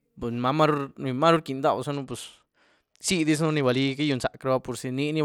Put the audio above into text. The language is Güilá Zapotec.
ni-ni marú rquieny idauën pus ziedisën ni balí cayunzac'raba teniní